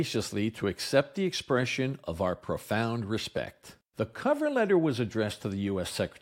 graciously to accept the expression of our profound respect. The cover letter was addressed to the U.S. Secretary